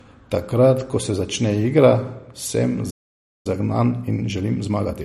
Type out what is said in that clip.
Takrat, ko se začne igra, sem zagnan in želim zmagati.